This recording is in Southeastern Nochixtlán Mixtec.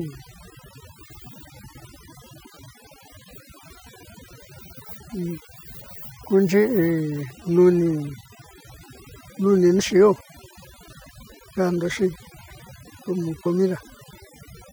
kuunxi'i nuni nuuxi'ie kajndoxi como comida